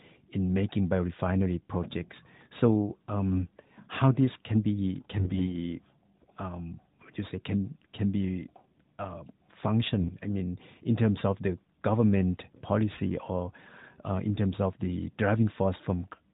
in making biorefinery projects so um, how this can be can be um, you say can can be uh, function. I mean, in terms of the government policy or uh, in terms of the driving force from